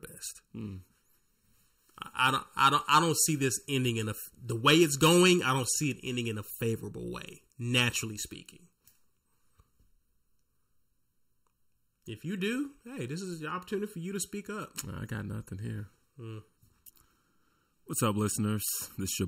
best. Hmm. I don't, I don't, I don't see this ending in a the way it's going. I don't see it ending in a favorable way, naturally speaking. If you do, hey, this is the opportunity for you to speak up. I got nothing here. Mm. What's up, listeners? This is your